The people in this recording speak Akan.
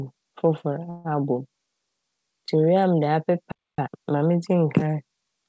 fofor abɔ m' ntsi mewie na mede apepa ma medzii nkan